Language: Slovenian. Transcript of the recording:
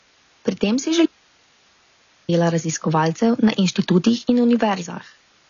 Pri tem si dela raziskovalcev na inštitutih in univerzah.